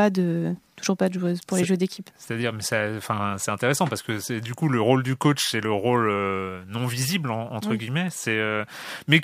de, toujours pas de joueuse pour les jeux d'équipe. C'est-à-dire, mais enfin, c'est intéressant parce que c'est du coup le rôle du coach, c'est le rôle euh, non visible entre guillemets, c'est euh, mais